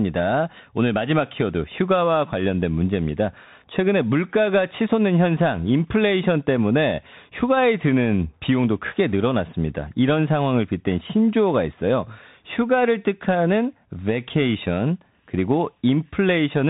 나갑니다. 오늘 마지막 키워드, 휴가와 관련된 문제입니다. 최근에 물가가 치솟는 현상, 인플레이션 때문에 휴가에 드는 비용도 크게 늘어났습니다. 이런 상황을 빗댄 신조어가 있어요. 휴가를 뜻하는 vacation, 그리고 인플레이션을